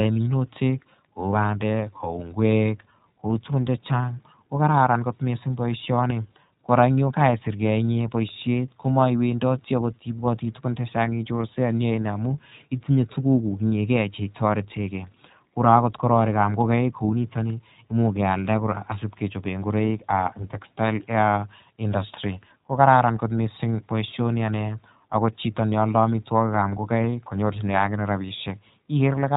minutik kou bandek kou ngwek kou tugun chechang ko kararan kot missing boisioni kora yan keisir gee en boisiet ko maiwendotii ibwoti tuguk chechang ichorsei amu itinye tuguk kuk chetoretengee akot kororik ab ngokaik kouniton ni imuch kealda kora asib kechoben ngoroik en textile industry ko kararan kot missing boisioni anee ako chito neoldoo amitwogik ab ngokaik konyorchigee ak inee rapisiek ikere ile